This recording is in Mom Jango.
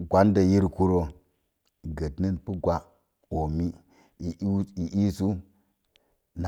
kwandə yirkurə gəninpu gwa ooni iisu na